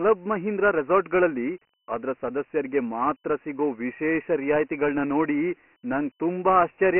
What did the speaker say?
club Mahindra ರೆಸಾರ್ಟ್ಗಳಲ್ಲಿ ಅದ್ರ ಸದಸ್ಯರ್ಗೆ ಮಾತ್ರ ಸಿಗೋ ವಿಶೇಷ ರಿಯಾಯ್ತಿಗಳ್ನ ನೋಡಿ ನಂಗ್ ತುಂಬಾ ಆಶ್ಚರ್ಯ